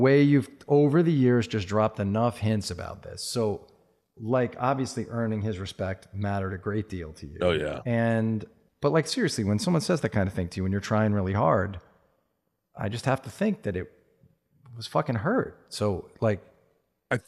way you've over the years just dropped enough hints about this. So, like, obviously, earning his respect mattered a great deal to you. Oh yeah, and but like seriously, when someone says that kind of thing to you, when you're trying really hard, I just have to think that it was fucking hurt. So like I